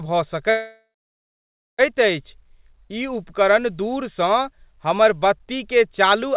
भऽ सकैत अछि! ई उपकरण दूरसँ हमर बत्तीकेँ चालू